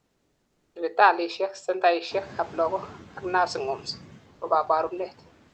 sipitalisiek, centaishek ab lagok ak nursing homes kokabarunet